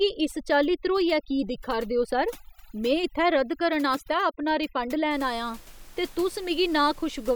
इस चाल्ली ध्रोइयै की दिक्खा 'रदे ओ सर? में इत्थै रद्दकरण आस्तै अपना रिफंड लैन आया आं ते तुस मिगी नाखुशगवार